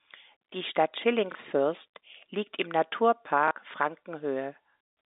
Die Stadt Schillingsfürst liegt im Naturpark Frankenhöhe.